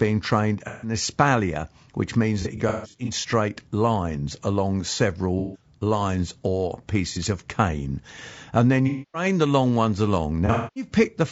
being trained espalier, which means that it goes in straight lines along several lines or pieces of cane. And then train the long ones along. Now, when you've picked the